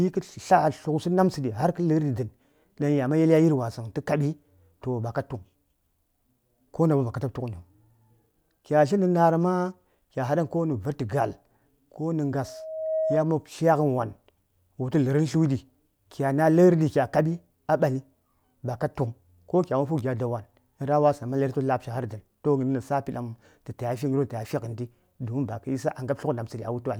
namtsə kə tli kə tla tluŋsə namtsə ɗi har kə lərɗi dən uhn ya man yali a yir wasəŋ toh ta kaɓi toh ba ka tuŋ konə gna ni ba ka taɓa tughəniŋ kya tləni nə na:r ma uhn kya haɗa tə valti ga:l ko nə ngas ɗaŋ ya mob ki tlyaghəni wan wo wultu lu:rən tluyi ɗi kya na lərdi ca kaɓi aɓani ba ka tuŋ ko kya man fu: gya dawan ra: wasəŋ ya malari tə la:b shi har dən toh ghən safi ɗaŋ tə taya fi ghəryo daŋ tə taya fi domin ba isa a ngab tluk namtsə lə:rɗi